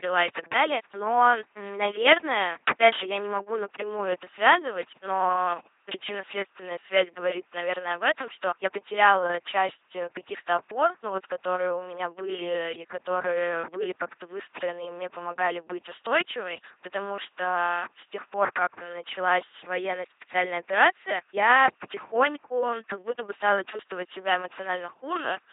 и так далее. Но, наверное, опять же, я не могу напрямую это связывать, но причинно-следственная связь говорит, наверное, об этом, что я потеряла часть э, каких-то опор, ну вот, которые у меня были и которые были как-то выстроены и мне помогали быть устойчивой, потому что с тех пор, как началась военная специальная операция, я потихоньку как будто бы стала чувствовать себя эмоционально хуже,